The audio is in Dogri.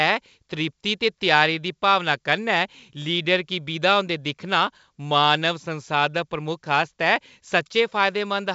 त्रिप्ती ते त्यारी दी भावना कन्नै लीडर गी विदा होंदे दिक्खना मानव संसाधन प्रमुख आस्तै सच्चैं फायदेमंद